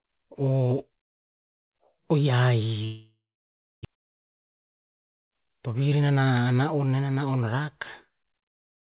o- o hiahiv to vir ena na'on ena na'on a rak,